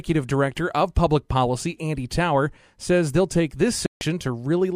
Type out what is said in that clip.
Director of Public Policy, Andy Tauer, says they'll take this session to really